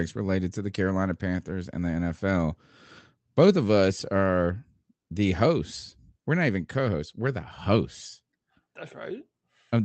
related to the Carolina Panthers and the NFL. Both of us are the hosts. We're not even co hosts, we're the hosts. That's right. Of